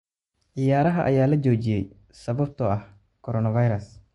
Ciyaaraha ayaa la joojiyey sababtoo ah coronavirus.